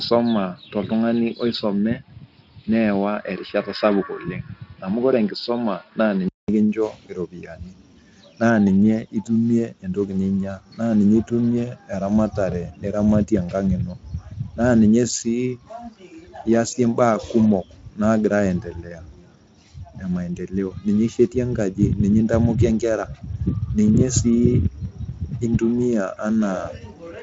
nkisuma te ltungani oisome neewa erishata sapuk oleng amuu kore nkisuma naa ninye nikincho iropiyiani, naa ninye itumie entoki ninya, ninye itumie eramatare niramatie enkang ino, naa ninye sii iasie imbaa kumok naagira aiendelea emaendeleo, ninye ishetie inkaji, ninye intamokie inkera, ninye sii intumiya anaa